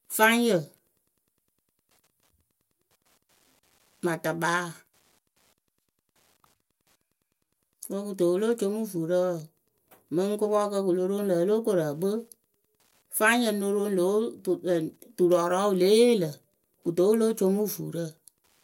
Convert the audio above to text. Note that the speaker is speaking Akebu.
faŋyǝ matakpaa wǝ kɨto wɨ lóo co mɩ vurǝ wǝǝ mɨŋ kɨpɔɔkǝ kɨ lo roŋ lǝ̈ o lóo koru ǝkpɨ faŋyǝ lo roŋ loo turɔɔrɔɔwǝ wɨ lée yee lǝ kɨto wǝ́ wɨ lóo co mɨ vurǝ.